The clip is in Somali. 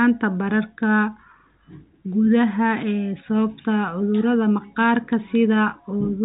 yaraynta bararka gudaha ee sababa cudurrada maqaarka sida